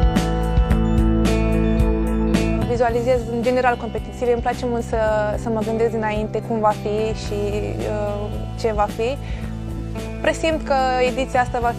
vizualizez în general competițiile. Îmi place mult să, să mă gândesc înainte cum va fi și uh, ce va fi presimt că ediția asta va